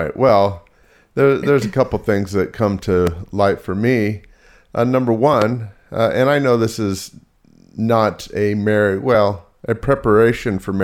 Well, there, there's a couple things that come to light for me. Uh, number one, uh, and I know this is not a marriage, well, a preparation for